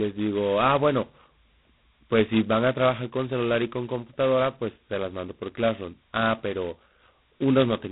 les digo, ah, bueno, pues si van a trabajar con celular y con computadora, pues se las mando por Classroom. Ah, pero unos no